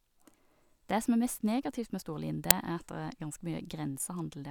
Det som er mest negativt med Storlien, det er at der er ganske mye grensehandel der.